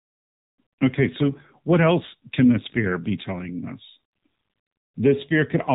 Okay, so what else can this fear be telling us? This fear could